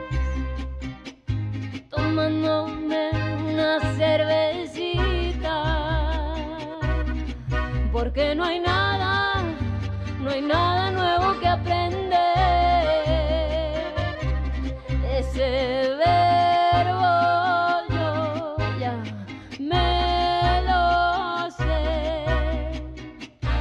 cervecita, porque no hay nada, no hay nada nuevo que aprender. Ese verbo yo ya me lo sé.